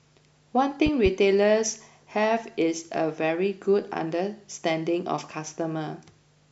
one thing retailers have is a very good understanding of customer